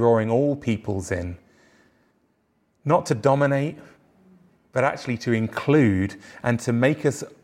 drawing all peoples in, not to dominate, but actually to include and to make us